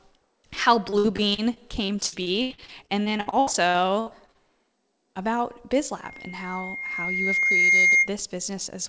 how Bluebean came to be, and then also about BizLab and how, how you have created this business as